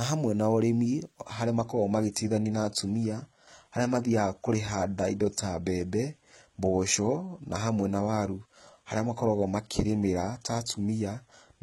hamwe na ũrĩmi, harĩa makoragwo magĩteithania na atumia, harĩa mathiaga kũrĩha indo ta mbembe, mboco na hamwe na waru harĩa makoragwo makĩrĩmĩra ta atumia